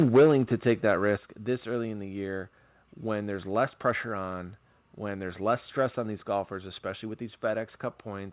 willing to take that risk this early in the year when there's less pressure on, when there's less stress on these golfers, especially with these FedEx Cup points.